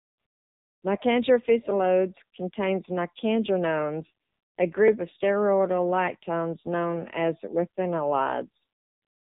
"Nicandra physalodes" contains nicandrenones, a group of the steroidal lactones known as withanolides.